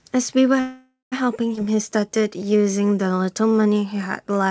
as we were helping him he started using the little money he had left